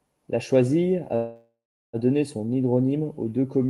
La Choisille a donné son hydronyme aux deux communes